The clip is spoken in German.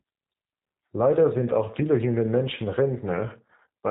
Leider sind auch viele junge Menschen Rentner, weil